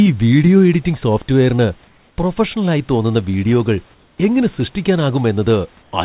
ഈ video editing സോഫ്റ്റ്വെയറിന് പ്രൊഫഷണലായി തോന്നുന്ന വീഡിയോകൾ എങ്ങനെ സൃഷ്ടിക്കാനാകും എന്നത്